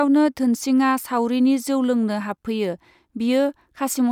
धोनसिंआ सावरिनि जौ लोंनो हाबफैयो बियो खासिमसला